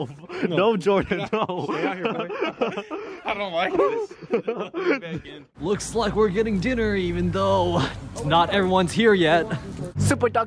no. no. Jordan, no. Here, I don't like this. Looks like we're getting dinner even though not everyone's here yet. Super Doggy